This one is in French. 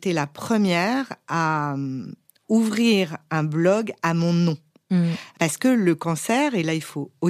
été la première à hum, ouvrir un blog à mon nom. Mm. Parce que le cancer, et là il faut